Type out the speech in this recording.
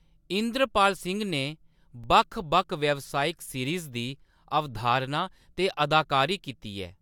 इंद्रपाल सिंह ने बक्ख-बक्ख व्यावसायिक सीरीज़ दी अवधारणा ते अदाकारी कीती ऐ।